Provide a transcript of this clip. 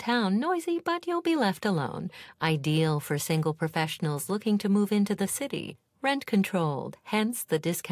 downtown, noisy, but you'll be left alone. Ideal for single professionals looking to move into the city. Rent controlled, hence the